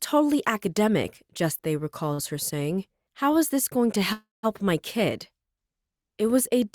totally academic, Jeste recalls her saying. How is this going to help my kid? It was a